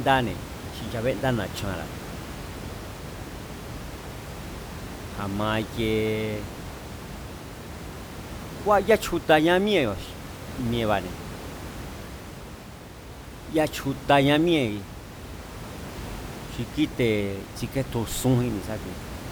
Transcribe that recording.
béndáne̱ xi nchabéndá na̱chanra̱ne̱. Ja̱ma ikiee ngua ya chju̱ta̱ míée̱ba̱x, mi̱e̱ba̱ne̱, ya chju̱ta̱ña míée̱ xi kíte̱ tsikétjusúnjín ne̱sákuine̱.